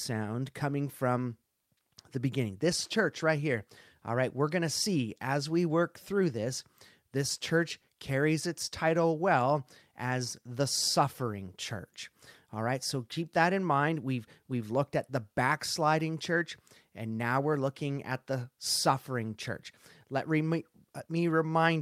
sound coming from the beginning. This church right here. All right, we're gonna see as we work through this. This church carries its title well as the suffering church. All right, so keep that in mind. We've we've looked at the backsliding church, and now we're looking at the suffering church. Let, rem- let me remind